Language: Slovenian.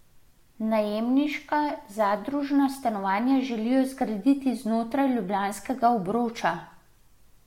Najemniška zadružna stanovanja želijo zgraditi znotraj ljubljanskega obroča.